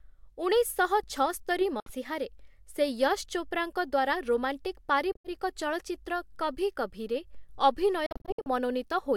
ଉଣେଇଶଶହ ଛଅସ୍ତରି ମସିହାରେ ସେ ୟଶ୍‌ ଚୋପ୍ରାଙ୍କ ଦ୍ୱାରା ରୋମାଣ୍ଟିକ୍ ପାରିବାରିକ ଚଳଚ୍ଚିତ୍ର 'କଭି କଭି'ରେ ଅଭିନୟ ପାଇଁ ମନୋନୀତ